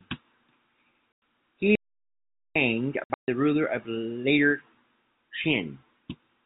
He hanged by the ruler of Later Qin.